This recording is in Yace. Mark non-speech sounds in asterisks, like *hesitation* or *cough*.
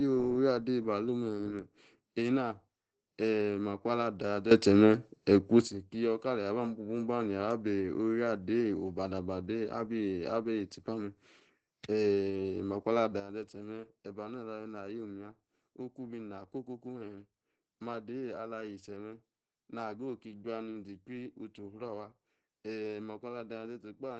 owi ada eyi me, eyi makwa ale do̱ aya ze̱ze̱ me̱. Owi ada obada abi tipa me̱. *hesitation* makwa alade ayaze̱ze̱ me yi no ru ale na yo̱ omiye. Oku bi na koko me̱ ma ada eeyi ala yitse me̱ na keye iki jua ni inze chwi no ku osrie o̱wo̱, me